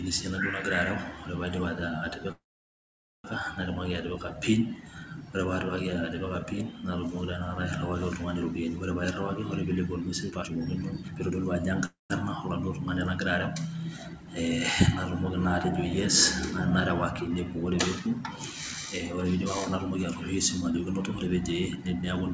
nagira arew natumoki atipika pin ore pee apik pin nairiwaki oltungani iropiyiani. ore pee aashukokino peyie eitodolu enkarna oladuo oltungani lagira apikaki natumoki atejo yes, narewaki ore pee puo. natumoki atooshoki esimu ajoki inoto ore peejo inoto neaku